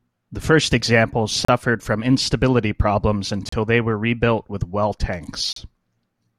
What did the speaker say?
The first examples suffered from instability problems until they were rebuilt with well-tanks.